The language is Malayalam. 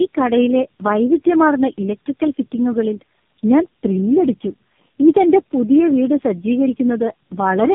കടയിലെ വൈവിധ്യമാർന്ന ഇലക്ട്രിക്കൽ ഫിറ്റിംഗുകളിൽ ഞാൻ ത്രില്ലടിച്ചു. ഇത് എന്‍റെ പുതിയ വീട് സജ്ജീകരിക്കുന്നത് വളരെ